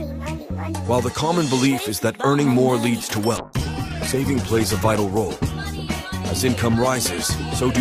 While the common belief is that earning more leads to wealth, saving plays a vital role. As income rises, so do